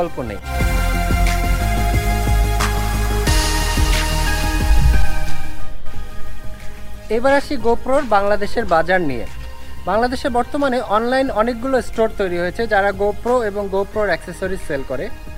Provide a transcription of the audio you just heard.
বিকল্প নেই এবার আসি গোপ্রোর বাংলাদেশের বাজার নিয়ে বাংলাদেশে বর্তমানে অনলাইন অনেকগুলো স্টোর তৈরি হয়েছে যারা গোপ্রো এবং গোপ্রোর অ্যাক্সেসরিজ সেল করে